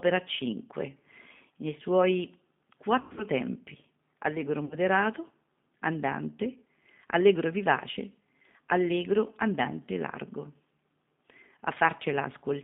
opera 5, nei suoi quattro tempi, allegro moderato, andante, allegro vivace allegro andante largo. A farcela